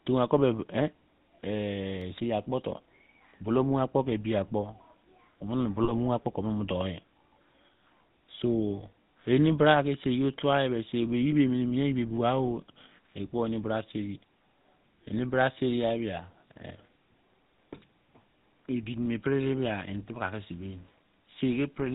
ser akprlor buth mania kpor ke- nebiakpor omene bulu nu omene dsh, sr emi bra ke seiye tua koms, sei ye bua oi ekpo eni bra seri, eni bra seri, ebi mien pere de bia te bre ke lee